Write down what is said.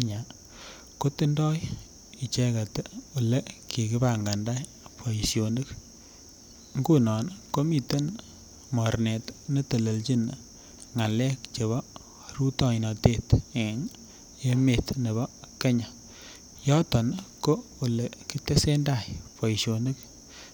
kenya kotindoo icheket ole kikipanganda boisionik ingunon komiten mornet netelelchin ng'alek che bo rutoinotet en emet ne bo kenya yoton ii ko olekitesen tai boisionik